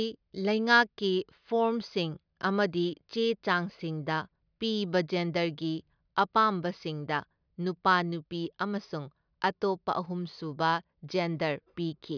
ꯂꯩꯉꯥꯛꯀꯤ ꯐꯣꯔꯝꯁꯤꯡ ꯑꯃꯗꯤ ꯆꯦ ꯆꯥꯡꯁꯤꯡꯗ ꯄꯤꯕ ꯖꯦꯟꯗꯔꯒꯤ ꯑꯄꯥꯝꯕꯁꯤꯡꯗ ꯅꯨꯄꯥ, ꯅꯨꯄꯤ ꯑꯃꯁꯨꯡ ꯑꯇꯣꯞꯄ ꯑꯍꯨꯝꯁꯨꯕ ꯖꯦꯟꯗꯔ ꯄꯤꯈꯤ꯫